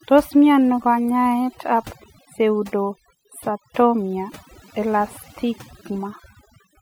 Tos mienoo kanyaet ap pseudoxathoma elastikam?